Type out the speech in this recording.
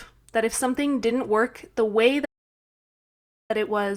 that if something didn't work the way that that it was